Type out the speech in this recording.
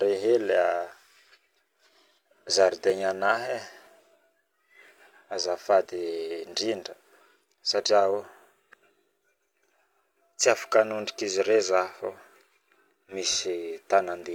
hely zaridaigny anahy azafady ndrindra satria tsy afaka hanondraka izireo zaho fa misy tany